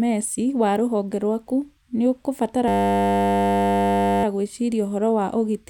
LMS wa rũhonge rwaku, nĩ ũkũbatara gwĩciria ũhoro wa ũgitĩri